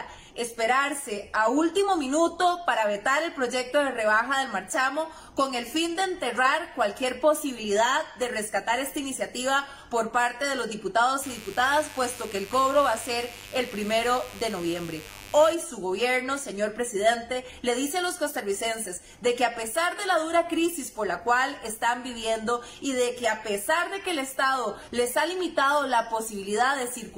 esperarse a último minuto para vetar el proyecto de rebaja del marchamo con el fin de enterrar cualquier posibilidad de rescatar esta iniciativa por parte de los diputados y diputadas, puesto que el cobro va a ser el primero de noviembre. Hoy su gobierno, señor presidente, le dice a los costarricenses de que a pesar de la dura crisis por la cual están viviendo y de que a pesar de que el Estado les ha limitado la posibilidad de